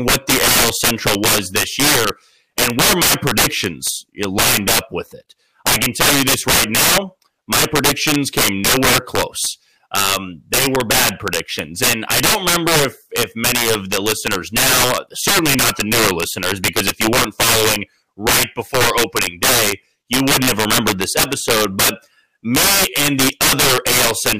what the AL Central was this year and where my predictions lined up with it. I can tell you this right now my predictions came nowhere close. Um, they were bad predictions. And I don't remember if if many of the listeners now, certainly not the newer listeners, because if you weren't following right before opening day, you wouldn't have remembered this episode. But me and the other AL Central